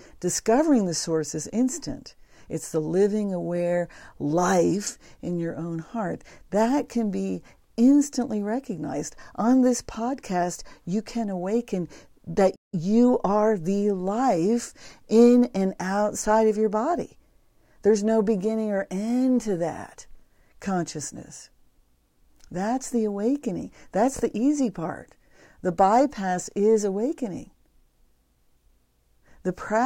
Discovering the source is instant. It's the living, aware life in your own heart. That can be instantly recognized. On this podcast, you can awaken that you are the life in and outside of your body. There's no beginning or end to that consciousness. That's the awakening. That's the easy part. The bypass is awakening. The